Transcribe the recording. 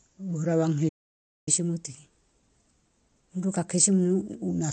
Wora wanglie heshimute mndu kakaeshi mnu uuh uhh nafe